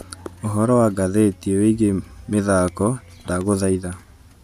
ũhoro wa ngathĩti wigie mithako ndaguthaitha